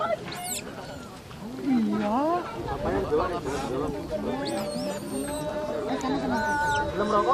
Iya. Belum rokok